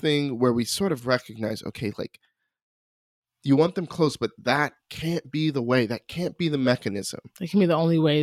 where we sort of recognize, okay, like you want them close, but that can't be the way. That can't be the mechanism. It can be the only way